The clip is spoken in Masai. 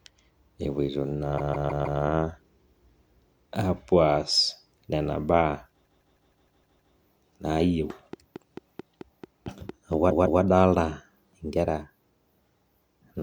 epoito na apuo aas nona baa nayieu neaku adolta nkera